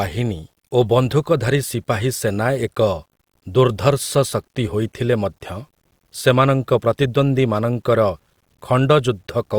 ବାହିନୀ ଓ ବନ୍ଧୁକଧାରୀ ସିପାହୀ ସେନା ଏକ ଦୁର୍ଦ୍ଧର୍ଷ ଶକ୍ତି ହୋଇଥିଲେ ମଧ୍ୟ, ସେମାନଙ୍କ ପ୍ରତିଦ୍ୱନ୍ଦ୍ୱୀମାନଙ୍କର ଖଣ୍ଡଯୁଦ୍ଧ